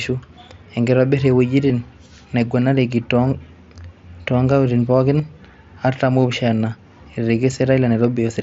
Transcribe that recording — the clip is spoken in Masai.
inkishu, ekitobir iwuejitin naiguranieki too nnkaontini pookin artam opishana eretki osenetai le Nairobi o